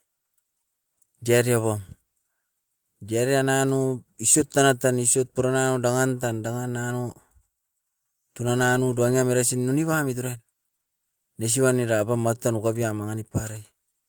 siarego, siareananup isiot tanat tan isiot puranau dangan tan daman nanou, tunan nanou duangiam erasin nonipamit erae. Nesi uan era apan baptan okopia manigip paraiet.